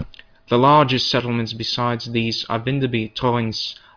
The largest settlements besides these are Vindeby, Troense,